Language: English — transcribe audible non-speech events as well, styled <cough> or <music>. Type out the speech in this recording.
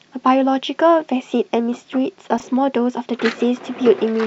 A biological vaccine administers A small dose <noise> of the disease to build